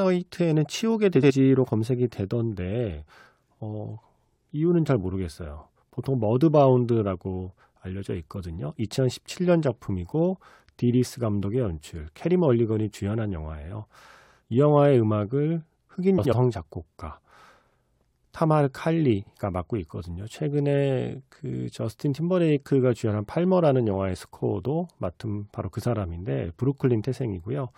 사이트에는 치욕의 돼지로 검색이 되던데 어, 이유는 잘 모르겠어요. 보통 머드바운드라고 알려져 있거든요. 2017년 작품이고 디리스 감독의 연출, 캐리 멀리건이 주연한 영화예요. 이 영화의 음악을 흑인 여성 작곡가 타마르 칼리가 맡고 있거든요. 최근에 그 저스틴 팀버레이크가 주연한 팔머라는 영화의 스코어도 맡은 바로 그 사람인데 브루클린 태생이고요.